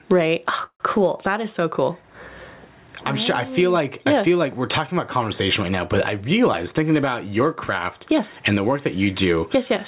Right. Oh, cool. That is so cool. I'm sure. I feel like yeah. I feel like we're talking about conversation right now, but I realize thinking about your craft, yes, and the work that you do, yes, yes,